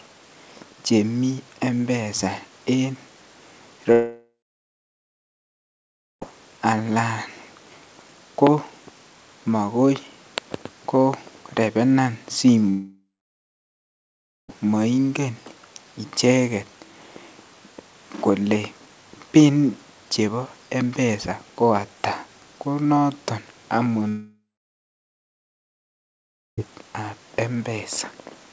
chemii mpesa en alaan ko mokoi korebenan simoit moingen icheket kolee pin chebo mpesa ko ataa, konoton boishetab mpesa.